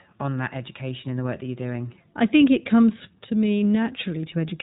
on that education in the work that you're doing. I think it comes to me naturally to educate